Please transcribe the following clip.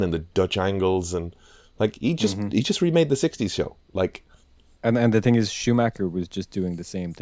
and the Dutch angles and like he just mm-hmm. he just remade the '60s show. Like, and and the thing is, Schumacher was just doing the same